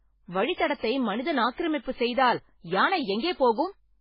வழித்தடத்தை மனிதன் ஆக்கிரமிப்பு செய்தால் யானை எங்கே போகும்?